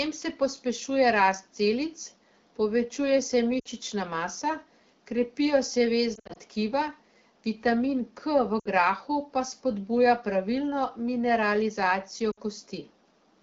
tem se pospešuje rast celic, povečuje se mišična masa, krepijo se vezna tkiva, vitamin K v grahu pa spodbuja pravilno mineralizacijo kosti.